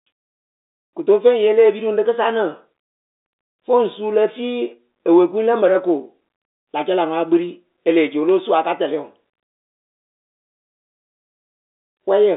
kɨto feŋ yi e lée piri ŋwɨ rɨkɨsa nɨ foŋ su le fi ewekuŋ lǝ mǝrǝ ko, la cɛ la ŋwa kpiri e lee ci o lo su aka tɛlɩ ŋwɨ. wɛyǝ,